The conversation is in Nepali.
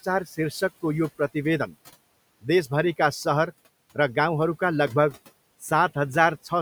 शीर्षकको यो प्रतिवेदन देशभरीका सहर र गाउँहरूका लगभग सात हजार छ